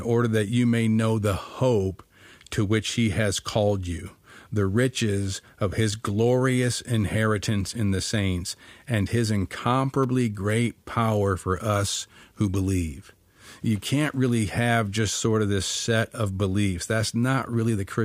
order that you may know the hope to which he has called you, the riches of his glorious inheritance in the saints, and his incomparably great power for us who believe you can't really have just sort of this set of beliefs. That's not really the